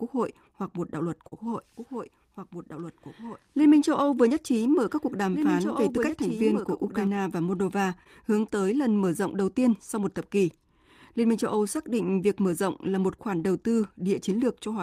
Quốc hội hoặc một đạo luật của Quốc hội. Liên minh châu Âu vừa nhất trí mở các cuộc đàm phán về tư cách thành viên của Ukraine và Moldova, hướng tới lần mở rộng đầu tiên sau một thập kỷ. Liên minh châu Âu xác định việc mở rộng là một khoản đầu tư địa chiến lược cho hòa